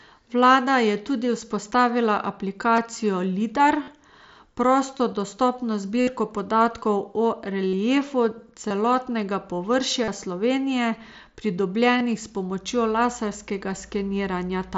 Vlada je tudi vzpostavila aplikacijo Lidar, prosto dostopno zbirko podatkov o reliefu celotnega površja Slovenije, pridobljenih s pomočjo laserskega skeniranja